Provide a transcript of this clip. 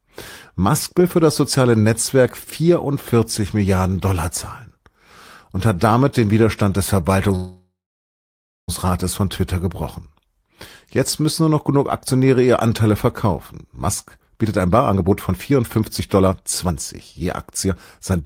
Musk will für das soziale Netzwerk 44 Milliarden Dollar zahlen und hat damit den Widerstand des Verwaltungsrates von Twitter gebrochen. Jetzt müssen nur noch genug Aktionäre ihre Anteile verkaufen. Musk bietet ein Barangebot von 54,20 Dollar je Aktie sein